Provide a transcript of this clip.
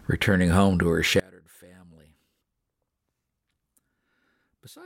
returning home to her shattered family. Besides